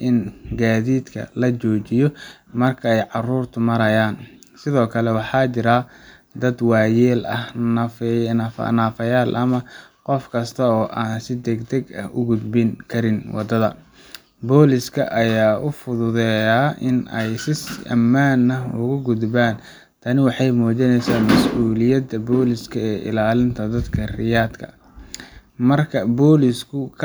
in gaadiidka la joojiyo marka ay carruurtu marayaan. Sidoo kale, waxaa jira dad waayeel ah, naafayaal, ama qof kasta oo aan si degdeg ah u gudbi karin waddada booliiska ayaa u fududeeya in ay si ammaan ah uga gudbaan. Tani waxay muujinaysaa mas’uuliyadda booliiska ee ilaalinta dadka rayidka ah. Marka booliisku